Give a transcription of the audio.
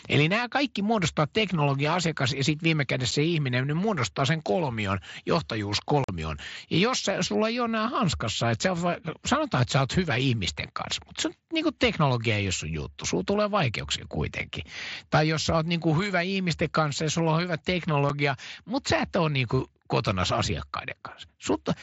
Eli nämä kaikki muodostaa teknologia, asiakas ja sitten viime kädessä se ihminen, ne muodostaa sen kolmion, johtajuuskolmion. Ja jos se, sulla ei ole nämä hanskassa, että on, sanotaan, että sä oot hyvä ihmisten kanssa, mutta se on niin kuin teknologia ei ole sun juttu. Sulla tulee vaikeuksia kuitenkin. Tai jos sä oot niin kuin hyvä ihmisten kanssa ja sulla on hyvä teknologia, mutta sä et ole niin kuin kotona asiakkaiden kanssa. Sut,